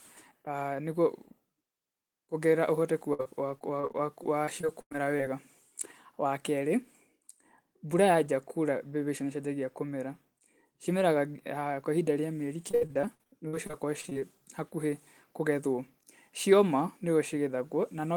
nĩguo kuongerera ũhoteku wacio kũmera wega. Wa kerĩ, mbura yanjia kura mbembe icio nĩ cianjagia kũmera. Cimeraga kwa ihinda rĩa mĩeri kenda nĩguo cigakorwo cii hakuhĩ kũgethwo. Cioma nĩguo cigethagwo, na no